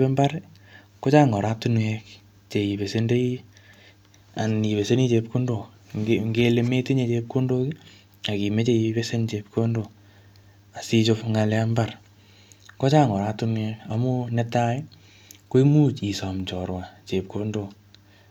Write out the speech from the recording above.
imbaar iih kochang oratinweek cheibesendoii, anibesenii chepkondook ngele metinye chepkondook iih ak imoche ibesen chepkondook asichob ngaleek ab imbaar kochang oratinweek, amuun netai koimuch isoom chorwa chepkondook